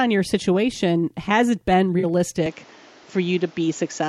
on your situation, has it been realistic for you to be successful